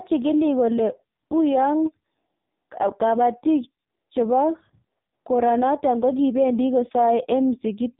chikilik kole, uyo kabatik chebo koranotok ko kibeendi kosae eng msikitiit